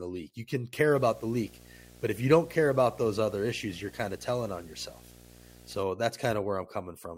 the leak. You can care about the leak, but if you don't care about those other issues, you're kind of telling on yourself. So that's kind of where I'm coming from